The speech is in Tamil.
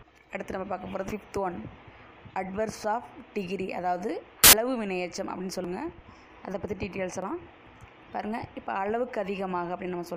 அடுத்து நம்ம பார்க்க போகிறது fifth one adverb of degree அதாவது அளவு வினையச்சம் அப்படின்னு சொல்லுவாங்க அதை பற்றி டீட்டெயில்ஸை பார்க்கலாம் பாருங்கள் இப்போ அளவுக்கு அதிகமாக அப்படின்னு நம்ம